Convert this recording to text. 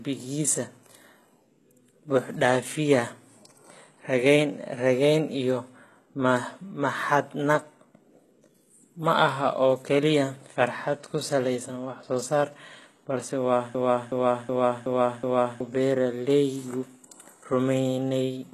qalbigiisa buuxdhaafiya rayn rayn iyo mahadnaq. Ma aha oo kaliya farxad ku saleysan wax soo saar, balse waa beeraleygu rumeynayay